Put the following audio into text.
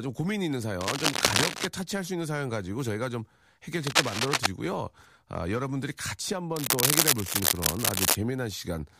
어, 고민이 있는 사연, 좀 가볍게 터치할수 있는 사연 가지고 저희가 좀 해결책도 만들어 드리고요. 아, 여러분들이 같이 한번 또 해결해 볼 수 있는 그런 아주 재미난 시간